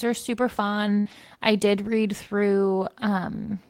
are super fun. I did read through um,